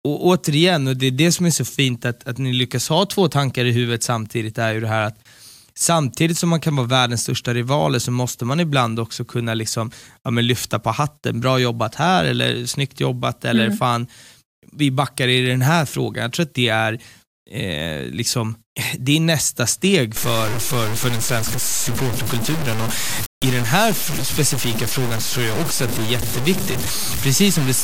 och återigen, och det är det som är så fint, att, att ni lyckas ha två tankar i huvudet samtidigt, är ju det här att samtidigt som man kan vara världens största rivaler så måste man ibland också kunna liksom, ja, lyfta på hatten. Bra jobbat här, eller snyggt jobbat, eller mm. fan, vi backar i den här frågan. Jag tror att det är eh, liksom, det är nästa steg för, för, för den svenska supporterkulturen. Och I den här specifika frågan så tror jag också att det är jätteviktigt. Precis som du